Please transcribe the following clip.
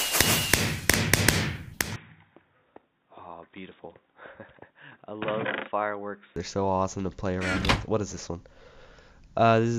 beautiful. I love the fireworks. They're so awesome to play around with. What is this one? Uh, this is